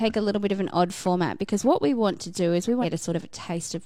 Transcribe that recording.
take a little bit of an odd format because what we want to do is we want get a sort of a taste of